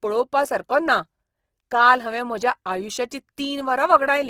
पळोवपासारको ना. काल हांवें म्हज्या आयुश्याचीं तीन वरां वगडायलीं.